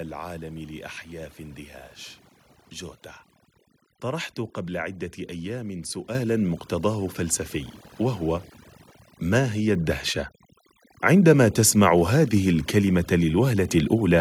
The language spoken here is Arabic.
العالم لاحيا في اندهاش جوتا طرحت قبل عده ايام سؤالا مقتضاه فلسفي وهو ما هي الدهشه عندما تسمع هذه الكلمه للوهله الاولى